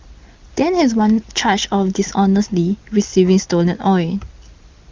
Dang has one charge of dishonestly receiving stolen oil